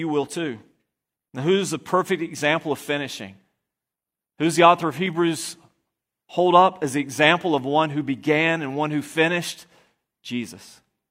will too. Now, who's the perfect example of finishing? Who's the author of Hebrews hold up as the example of one who began and one who finished? Jesus.